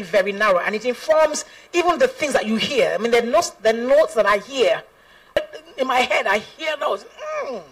very narrow. And it informs even the things that you hear. I mean, the notes, the notes that I hear in my head, I hear those. Mm.